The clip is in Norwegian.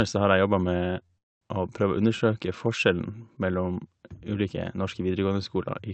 så har jeg jobba med å prøve å undersøke forskjellen mellom ulike norske videregående skoler i